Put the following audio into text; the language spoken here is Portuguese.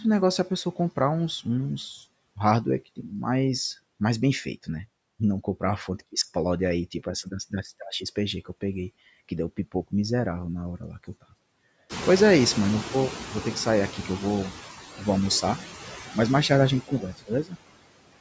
o negócio é a pessoa comprar uns, uns hardware que tem mais, mais bem feito, né? E não comprar uma fonte que explode aí, tipo essa da, da, da XPG que eu peguei, que deu pipoco miserável na hora lá que eu tava. Pois é isso, mano. Eu vou, vou ter que sair aqui que eu vou, vou almoçar. Mas mais tarde a gente conversa, beleza?